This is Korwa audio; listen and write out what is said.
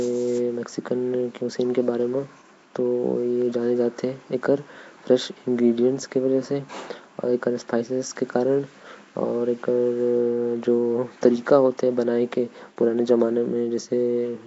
जाथे। मेक्सिकन मन अपन चटपटा खाना बर जानल जाथे। सालसा नाचोस अउ